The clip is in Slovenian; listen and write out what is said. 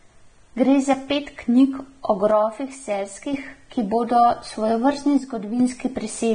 Gre za pet knjig o grofih Celjskih, ki bodo svojevrstni zgodovinski presežek.